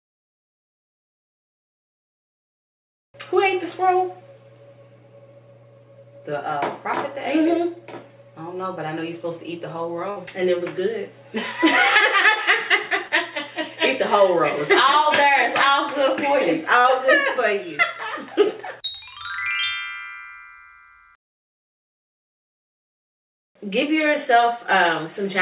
Who ate the scroll? The uh, prophet that ate mm-hmm. it. I don't know, but I know you're supposed to eat the whole roll, and it was good. whole It's all there. It's all good for you. It's all good for you. Give yourself um, some